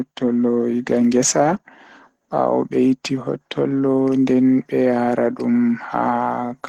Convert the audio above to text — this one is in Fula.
ngol, nde maɓɓe